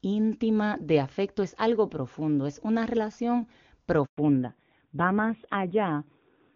íntima de afecto, es algo profundo, es una relación profunda. Va más allá